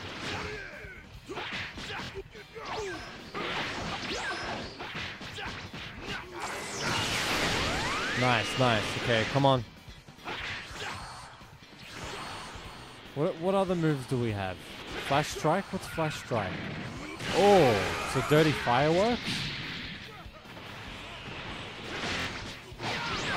Nice, nice. Okay, come on. What, what other moves do we have? Flash Strike? What's Flash Strike? Oh, so Dirty Fireworks?